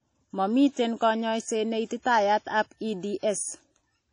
Momiten kanyaiset neititayat ab EDS